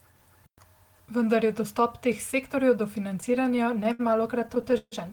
Vendar je dostop teh sektorjev do financiranja nemalokrat otežen.